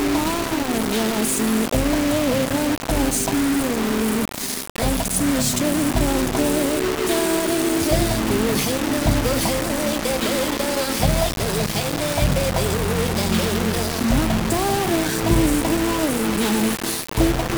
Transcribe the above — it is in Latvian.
kemaarasi, elo rautas ieli, mehtis tveikahto.